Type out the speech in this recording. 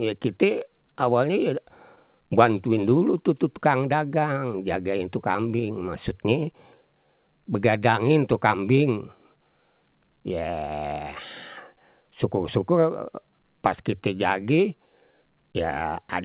ye kite awalnye bantuin dulu tu tukang dagang, jagain tuh kambing. Maksudnya begadangin tuh kambing yah syukur syukur pas kita jag ya ada